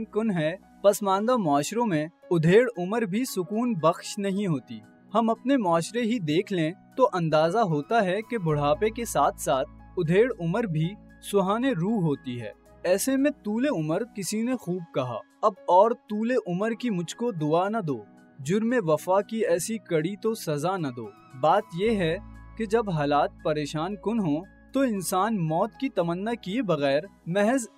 कन है पसमानदा माशरों में उधेड़ उम्र भी सुकून बख्श नहीं होती हम अपने माशरे ही देख लें तो अंदाजा होता है कि बुढ़ापे के साथ साथ उधेड़ उम्र भी सुहाने रूह होती है ऐसे में तूल उम्र किसी ने खूब कहा अब और तूल उम्र की मुझको दुआ न दो जुर्म वफा की ऐसी कड़ी तो सजा न दो बात यह है कि जब हालात परेशान कुन हों तो इंसान मौत की तमन्ना किए बगैर महज